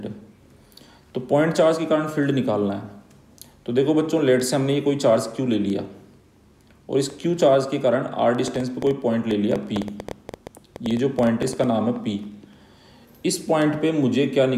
है तो point charge के कारण फील्ड निकालना है तो देखो बच्चों लेट से हमने ये कोई चार्ज क्यू ले लिया और इस क्यू चार्ज के कारण आर डिस्टेंस पे कोई पॉइंट ले लिया पी ये जो पॉइंट है इसका नाम है पी इस पॉइंट पे मुझे क्या